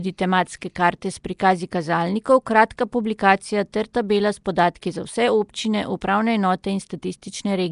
tudi tematske karte s prikazi kazalnikov, kratka publikacija ter tabela s podatki za vse občine, upravne enote in statistične